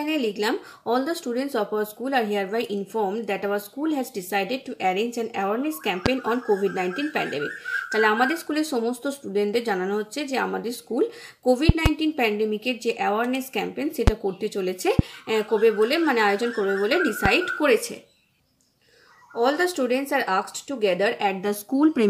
line I likhlam, all the students of our school are hereby informed that our school has decided to arrange an awareness campaign on COVID-19 pandemic. তাহলে আমাদের স্কুলের সমস্ত স্টুডেন্টদের জানানো হচ্ছে যে আমাদের স্কুল কোভিড নাইন্টিন প্যান্ডেমিকের যে অ্যাওয়ারনেস ক্যাম্পেন সেটা করতে চলেছে কবে বলে মানে আয়োজন করবে বলে ডিসাইড করেছে All the students are asked to gather at the school